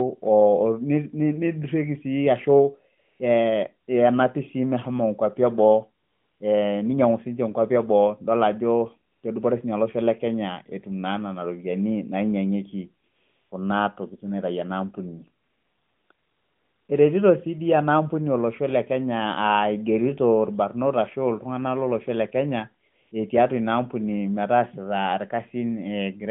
nidurieki si arashu enapi meshomo olosho le boo ee ninyangu sinye olosho le boo idol ajo kedupore olosho lekenya etum na nona ropiyani nainyangieki kuna tokitin naitau enaampuni etii si enaampuni nigerito irbarnot lolosho le kenya tiatua inaampuni metaasa itkasin egira